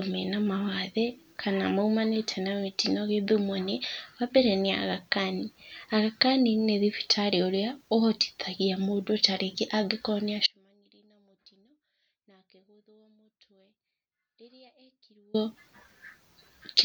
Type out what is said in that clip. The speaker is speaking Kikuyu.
mena mawathe kana maumanĩte na mĩtino gĩthumo nĩ, wa mbere nĩ Aga Khan. Aga Khan nĩ thibitarĩ ũrĩa ũhotithagia mũndũ ta rĩngĩ mũndũ nĩ